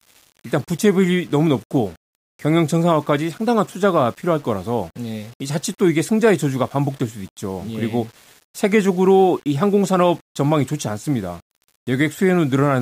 일단 부채비율이 너무 높고 경영 정상화까지 상당한 투자가 필요할 거라서 예. 이 자칫 또 이게 승자의 저주가 반복될 수도 있죠. 예. 그리고 세계적으로 이 항공산업 전망이 좋지 않습니다. 여객 수혜는